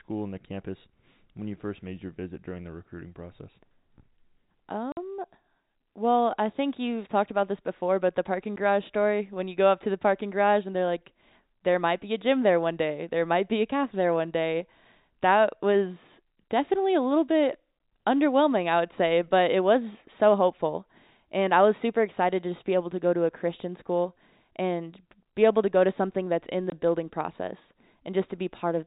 school and the campus when you first made your visit during the recruiting process? Um, well, I think you've talked about this before, but the parking garage story, when you go up to the parking garage and they're like, there might be a gym there one day, there might be a cafe there one day, that was definitely a little bit underwhelming, I would say, but it was so hopeful. And I was super excited to just be able to go to a Christian school and be able to go to something that's in the building process and just to be part of